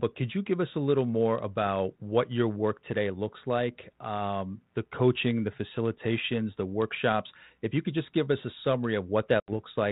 but could you give us a little more about what your work today looks like? Um, the coaching, the facilitations, the workshops. If you could just give us a summary of what that looks like,